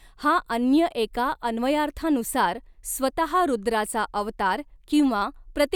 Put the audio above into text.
हा अन्य एका अन्वयार्थानुसार स्वतः रूद्राचा अवतार किंवा